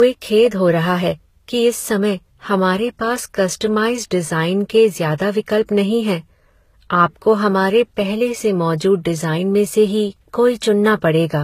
खेद हो रहा है कि इस समय हमारे पास कस्टमाइज़ डिज़ाइन के ज़्यादा विकल्प नहीं हैं। आपको हमारे पहले से मौजूद डिज़ाइन में से ही कोई चुनना पड़ेगा।